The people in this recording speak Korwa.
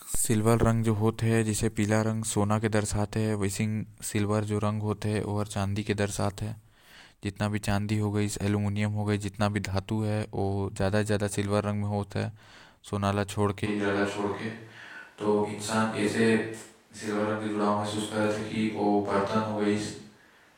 सिल्वर जो रंग हे ओ चांदी ल दर्शाते जैसी पीला रंग सोना ल दर्शाते। वैसने जितना भी एल्यूमिनियम हो गइस चांदी रंग के धातु है ओ ज्यादा से ज्यादा चांदी म होएल। इंसान ऐसे सिल्वर रंग से जुड़ाव महसूस करते के जैसे बर्तन हो गइस। सिक्का